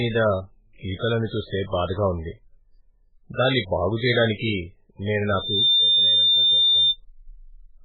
మీద గీతలను చూస్తే బాధగా ఉంది, దాన్ని బాగు చెయ్యడానికి నేను నాకు చేతనైనంత చేస్తాను.